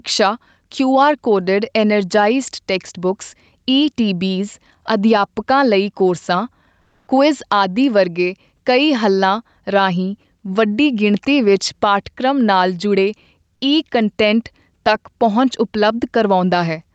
Diksha QR coded energized text books ETBs, ਅਧਿਆਪਕਾਂ ਲਈ ਕੋਰਸਾਂ, ਕੁਇਜ਼ ਆਦਿ ਵਰਗੇ ਕਈ ਹੱਲਾਂ ਰਾਹੀਂ ਵੱਡੀ ਗਿਣਤੀ ਵਿਚ ਪਾਠਕ੍ਰਮ ਨਾਲ ਜੁੜੇ ਈ ਕੰਟੈਂਟ ਤੱਕ ਪਹੁੰਚ ਉਪਲਬਧ ਕਰਵਾਉਂਦਾ ਹੈ।